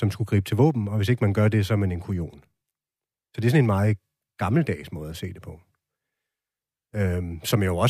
som skulle gribe til våben, og hvis ikke man gør det, så er man en kujon. Så det er sådan en meget gammeldags måde at se det på. Øhm, som jeg jo også